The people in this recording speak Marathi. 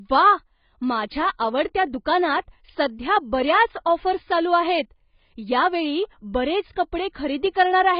व्वा! माझ्या आवडत्या दुकानात सध्या बऱ्याच ऑफर्स चालू आहेत. यावेळी बरेच कपडे खरेदी करणार